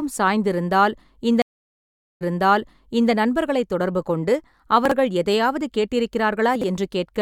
சாய்ந்திருந்தால், இந்த நண்பர்களைத் தொடர்புகொண்டு அவர்கள் எதையாவது கேட்டிருக்கிறார்களா என்று கேட்க